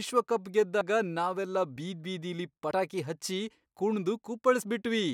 ವಿಶ್ವಕಪ್ ಗೆದ್ದಾಗ ನಾವೆಲ್ಲ ಬೀದ್ಬೀದಿಲಿ ಪಟಾಕಿ ಹಚ್ಚಿ ಕುಣ್ದು ಕುಪ್ಪಳ್ಸ್ಬಿಟ್ವಿ.